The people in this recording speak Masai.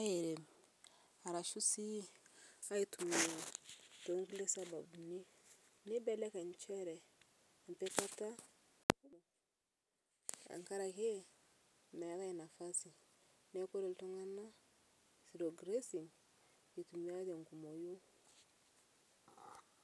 airem arashu sii aitumia toongulie sababuni, neibelekeny nchere empikata tenkaraki meetae nafasi. Neeku ore iltung'anak zero grazing itumiai te nkumoi